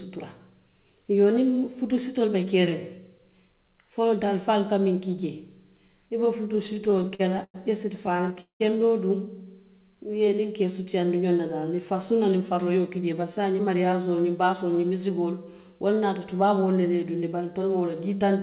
sutura. I yoo niŋ futuu sitoo be keeriŋ, folontoo, halifaalu ka miŋ ke jee, i be futoo sitoo ke la i ka sitifani kendo duŋ, muŋ ke i sutuyaandi ñoŋ na. I ka sunna niŋ fariloo ke jee. Bari saayiŋ be i sutura la. Baari saayiŋ ñiŋ mariyaasoo niŋ baasoolu niŋ ñiŋ misikoolu wolu naata, tubaaboolu le ye i dundi jee, ntelu maŋ wo loŋ i ka jii tantaŋ